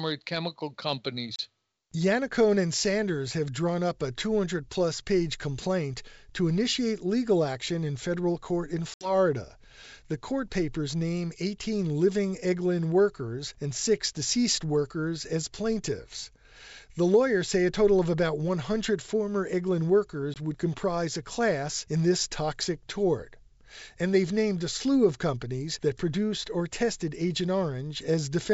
chemical companies. Yannacone and Sanders have drawn up a 200 plus page complaint to initiate legal action in federal court in Florida. The court papers name 18 living Eglin workers and six deceased workers as plaintiffs. The lawyers say a total of about 100 former Eglin workers would comprise a class in this toxic tort. And they've named a slew of companies that produced or tested Agent Orange as